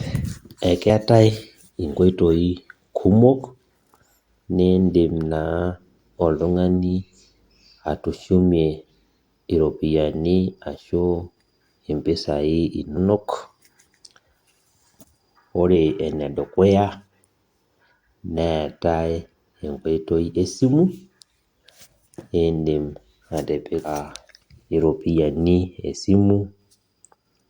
Akeetae nkoitoi kumok nidim na oltungani atishumie ropiyani ashu mpisai inonol ore enedukuya neetae enkoitoi esimu indim atipika ropiyani esimu